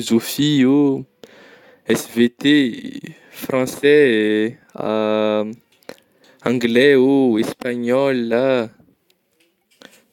filôzofia ô, SVT, français, anglais o, espagnola